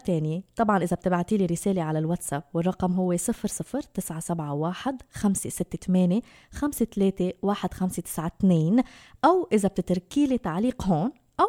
تانية طبعا اذا بتبعتي لي رسالة على الواتساب والرقم هو 00971 568 531592 او اذا بتتركي لي تعليق هون أو